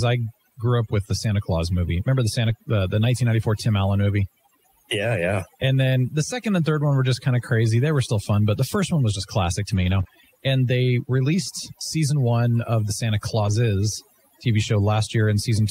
I grew up with the Santa Claus movie. Remember the Santa the, the 1994 Tim Allen movie? Yeah, yeah. And then the second and third one were just kind of crazy. They were still fun, but the first one was just classic to me, you know. And they released season 1 of the Santa Clauses TV show last year and season